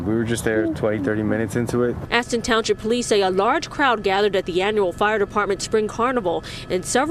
we were just there 20, 30 minutes into it. Aston Township Police say a large crowd gathered at the annual Fire Department Spring Carnival and several